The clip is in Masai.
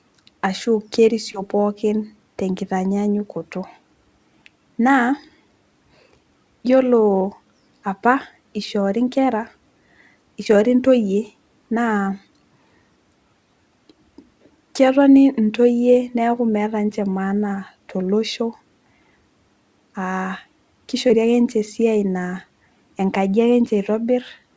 ashu kerisio pookin tenkitanyanyukoto. Naa yiolo apa ishoori inkera, ishoori intoyie naa ketoni intoyie niaku meeta ninche maana tolosho aa kishori akenche esiai naa enkaji ake nche itobir